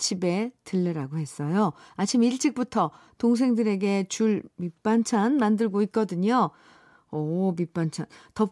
집에 들르라고 했어요. 아침 일찍부터 동생들에게 줄 밑반찬 만들고 있거든요. 오, 밑반찬.